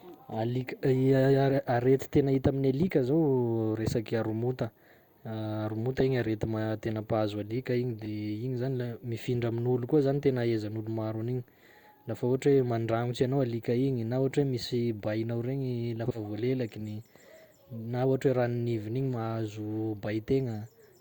Alik- Arety tena hita amin'ny alika zao resaky haromonta, haromonta igny arety ma- tena mpahazo alika igny de igny zany laha mifindra amin'olo koa zany tena ahezan'olo maro an'igny, lafa ohatra hoe mandragnotsy anao alika igny, na ohatra hoe misy bainao regny lafa voalelakiny, na ohatra hoe ranon'iviny igny mahazo bain-tegna